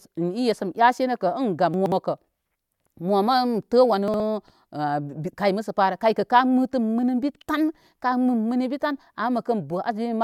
iyen iyen sən yasi nəkə in gam mokə mo mən tə wanu a kay məsəpa ar kay kə ka mətən mən ən bi tan ka gbəm gbəmbi tau ama məkən bə azumi